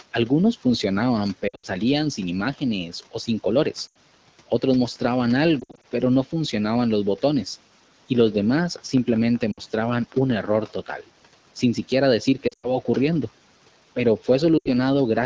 Algunos funcionaban pero salían sin imágenes o sin colores. Otros mostraban algo pero no funcionaban los botones. Y los demás simplemente mostraban un error total, sin siquiera decir qué estaba ocurriendo. Pero fue solucionado